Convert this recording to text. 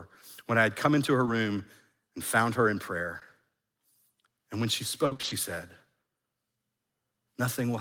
when I had come into her room and found her in prayer. And when she spoke, she said, Nothing will